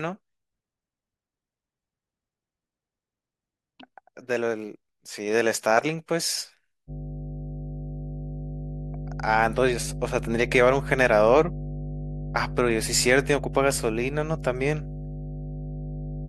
¿no? Del, sí, del Starlink, pues. Ah, entonces, o sea, tendría que llevar un generador. Ah, pero yo sí es cierto, y ocupa gasolina, ¿no? También.